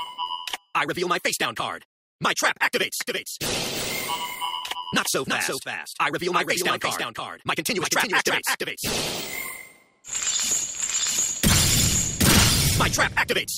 I reveal my face down card. My trap activates. Not so fast. I reveal my face down card. My continuous trap activates. My trap activates.